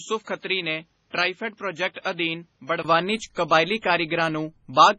ਯੂਸੁਫ਼ ਖੱਤਰੀ ਨੇ TRIFED project ਅਧੀਨ ਬੜਵਾਨੀ ਚ ਕਬਾਇਲੀ ਕਾਰੀਗਰਾਂ ਨੂੰ ਬਾਗ਼